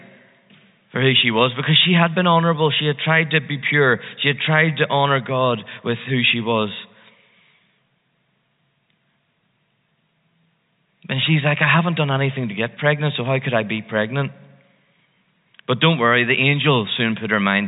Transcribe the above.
for who she was because she had been honorable. She had tried to be pure. She had tried to honor God with who she was. And she's like, I haven't done anything to get pregnant, so how could I be pregnant? But don't worry, the angel soon put her mind